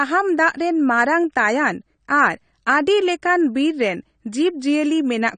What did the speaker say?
ᱨᱟᱦᱟᱢ ᱫᱟᱜᱽ ᱨᱮᱱ ᱢᱟᱨᱟᱝ ᱛᱟᱭᱟᱱ ᱟᱨ ᱟᱹᱰᱤ ᱞᱮᱠᱟᱱ ᱵᱤᱨ ᱨᱮᱱ ᱡᱤᱵᱽᱼᱡᱤᱭᱟᱹᱞᱤ ᱢᱮᱱᱟᱜ